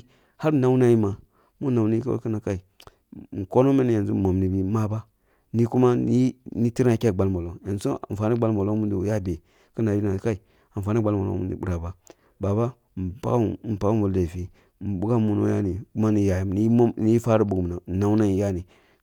har bonambi mun nawruyi ma, kina kaí, konoh mina min momnibi, maba kuma ni tiram ya kya gbal mollong yamʒu, anfane gbal mollong mude ya beh? Kina kai anfane gbal mollong mudo biraba, baba ehn paghabo paghambo lefi ehn bibugham muno yani kuma ni yayim ni yi fan buk minam, nawnamyi yani